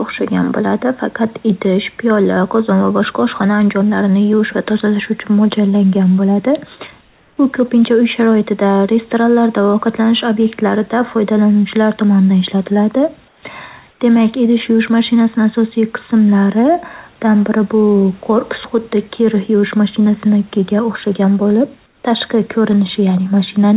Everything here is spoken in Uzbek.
o'xshagan bo'ladi, faqat idish, piyola, qozon va boshqa oshxona anjomlarini yuvish va tozalash uchun mo'ljallangan bo'ladi. U ko'pincha uy sharoitida, restoranlarda va ovqatlanish obyektlarida foydalanuvchilar tomonidan ishlatiladi. Demak, idish yuvish mashinasini asosiy qismlaridan biri bu-korpus, xuddi kir yuvish mashinasikiga o'xshagan bo'lib, tashqi ko'rinishi ya'ni mashinaning